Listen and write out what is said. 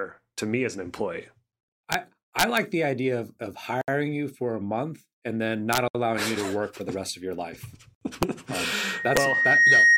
to me as an employee. I I like the idea of, of hiring you for a month and then not allowing you to work for the rest of your life. Um, that's well, that no.